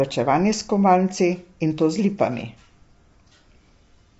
Plačevanje s kovanci, in to z lipami.